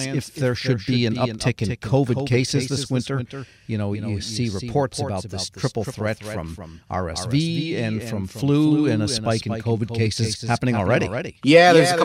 plans if there should be an uptick in COVID cases this winter? You know, you see reports about this triple threat from RSV and from flu and a spike in COVID cases happening already. Yeah,